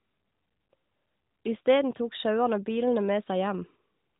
Isteden tok sjauerne bilene med seg hjem.